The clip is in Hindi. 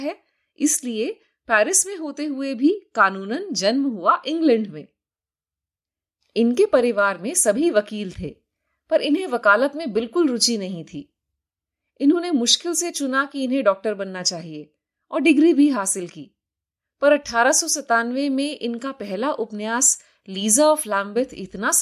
है इसलिए पेरिस में होते हुए भी कानूनन जन्म हुआ इंग्लैंड में इनके परिवार में सभी वकील थे पर इन्हें वकालत में बिल्कुल रुचि नहीं थी इन्होंने मुश्किल से चुना कि इन्हें डॉक्टर बनना चाहिए और डिग्री भी हासिल की पर अठारह में इनका पहला उपन्यास लीजा ऑफ लैम्बिथ इतना